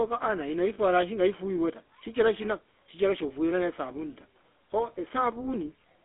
babola ne ino ifuana nefuwe taa sichila nofuwe nesabuni tawe khoesabuni